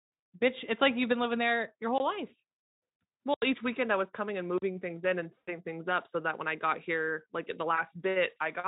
bitch, it's like you've been living there your whole life. Well, each weekend I was coming and moving things in and setting things up so that when I got here, like the last bit I got